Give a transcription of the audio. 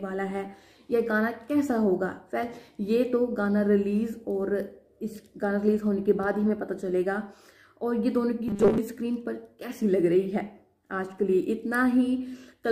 वाला है यह गाना कैसा होगा फैल ये तो गाना रिलीज़ और इस गाना रिलीज़ होने के बाद ही हमें पता चलेगा और ये दोनों की जोड़ी स्क्रीन पर कैसी लग रही है आज के लिए इतना ही